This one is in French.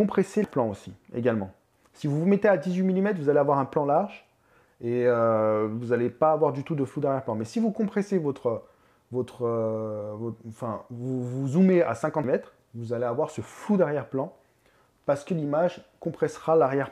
compressez l'arrière-plan aussi, également. Si vous vous mettez à 18 mm, vous allez avoir un plan large et euh, vous n'allez pas avoir du tout de flou d'arrière-plan. Mais si vous compressez votre, votre, euh, enfin, vous, vous, zoomez à 55 mm, vous allez avoir ce flou d'arrière-plan parce que l'image compressera l'arrière-plan